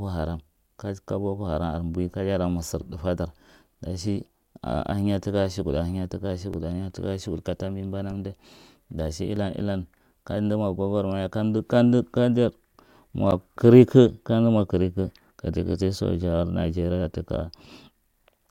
haram ka boko haram are ui kajara mwa sar ɗafadar dachi, a hinya taka shukudashinya ta ashukudu ahinya taka ashukud, ka tawbi mbana amda dashi ilan ilan kamda mwa gogor maya, kanda kanda kanda mwa kariko, kamda mwa kariko kate kate sojar nigeria